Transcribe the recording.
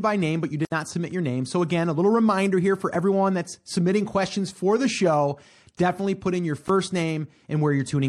by name, but you did not submit your name. So, again, a little reminder here for everyone that's submitting questions for the show definitely put in your first name and where you're tuning